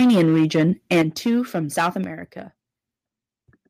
region and two from South America.